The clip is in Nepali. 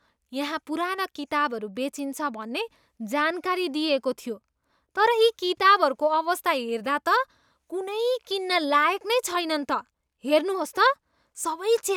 यहाँ पुराना किताबहरू बेचिन्छ भन्ने जानकारी दिइएको थियो। तर यी किताबहरूको अवस्था हेर्दा त कुनै किन्न लायक नै छैनन् त! हेर्नुहोस् त, सबै